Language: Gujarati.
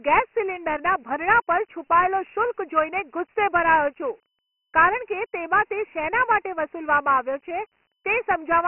ગેસ સિલિન્ડરના ભરણા પર છુપાયેલો શુલ્ક જોઈને ગુસ્સે ભરાયો છું, કારણ કે તેમાં તે શેના માટે વસૂલવામાં આવ્યો છે તે સમજાવવામાં